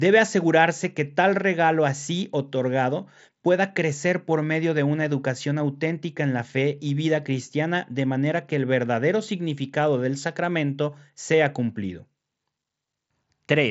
Debe asegurarse que tal regalo así otorgado pueda crecer por medio de una educación auténtica en la fe y vida cristiana de manera que el verdadero significado del sacramento sea cumplido.